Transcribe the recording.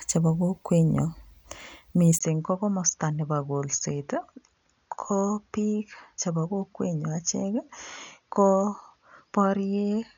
chebo emet nyo mising ko komosta nebo kolset ko ko biik chebo kokwenyo achek ko porien